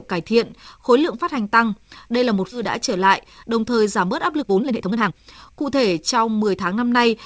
cải thiện, khối lượng phát hành tăng. Đây là một tư đã trở lại, đồng thời giảm bớt áp lực vốn lên hệ thống ngân hàng. Cụ thể, trong 10 tháng năm nay,